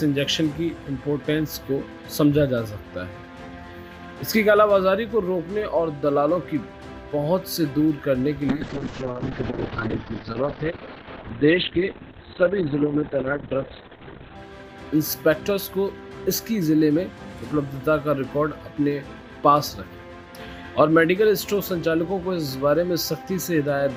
injection की importance को समझा जा सकता है इसकी कालाबाजारी को रोकने और दलालों की पहुंच से दूर करने के लिए तुरंत प्रभावी कदम उठाने की ज़रूरत है देश के सभी ज़िलों में तैनात ड्रग्स इंस्पेक्टर्स को इसकी ज़िले में उपलब्धता का रिकॉर्ड अपने पास रखें और मेडिकल स्टोर संचालकों को इस बारे में सख्ती से हिदायत